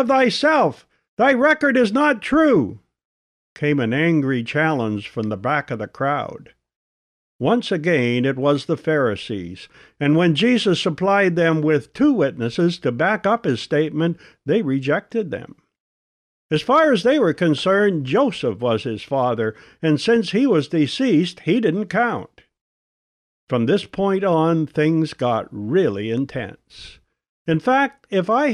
thyself. Thy record is not true, came an angry challenge from the back of the crowd. Once again it was the Pharisees, and when Jesus supplied them with two witnesses to back up his statement, they rejected them. As far as they were concerned, Joseph was his father, and since he was deceased, he didn't count. From this point on, things got really intense. In fact, if I